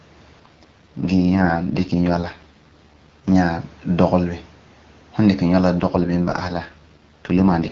Gee nyaa dikɛ yua la dɔgelɛ. Fu dɔgela yua la ba'asɛ la fu nyaa dikɛ